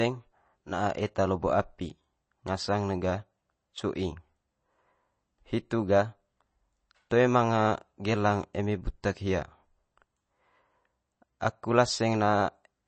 na'a eta lobo api, ngasang ne ga cuing. Hitu gah toe manga gelang em butek hia, aku laseng ne